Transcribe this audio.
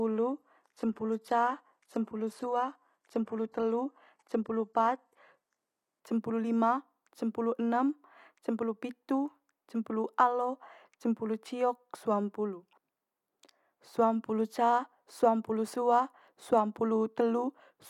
Cempulu ca cempulu sua cempulu telu cempulu pat cempulu lima cempulu enem cempulu pitu cempulu alo cempulu ciok suampulu. Suampulu ca suampulu sua suampulu telu